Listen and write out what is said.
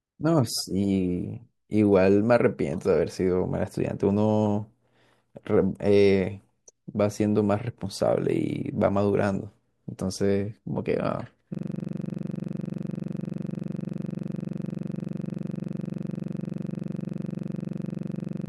No, sí, igual me arrepiento de haber sido mal estudiante. Uno re- eh, va siendo más responsable y va madurando. Entonces, como que ah, no